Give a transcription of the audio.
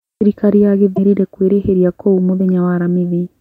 Thirikari ya Ngĩthinji niyanĩreire kũĩrĩheria kũu mũthenya wa Aramithi